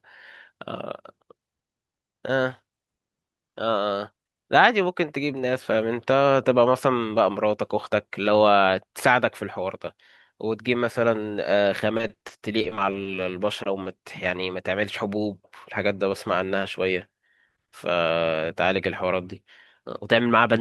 آه. آه. اه اه لا عادي ممكن تجيب ناس فاهم انت تبقى مثلا بقى مراتك اختك اللي هو تساعدك في الحوار ده وتجيب مثلا آه، خامات تليق مع ال- البشرة وما ت- يعني ما تعملش حبوب الحاجات ده بسمع عنها شوية فتعالج الحوارات دي آه، وتعمل معاها